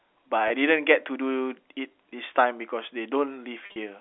but I didn't get to do it this time because they don't live here